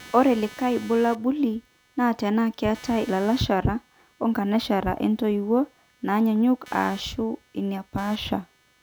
Ore likae bulabuli naa tenaa keeta ilalashera onkanashera intoiwuo naanyaanyuk ashu inaapaasha